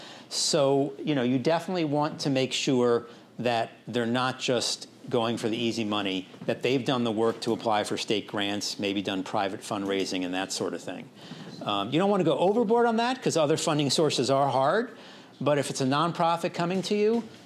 so you know you definitely want to make sure that they're not just going for the easy money, that they've done the work to apply for state grants, maybe done private fundraising and that sort of thing. Um, you don't want to go overboard on that because other funding sources are hard. But if it's a nonprofit coming to you,